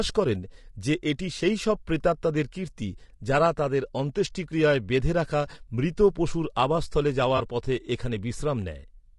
করেন যে, এটি সেইসব প্রেতাত্মাদের কীর্তি যারা তাদের অন্ত্যেষ্টিক্রিয়ায় বেঁধে রাখা মৃত পশুর আবাসস্থলে যাওয়ার পথে এখানে বিশ্রাম নেয়।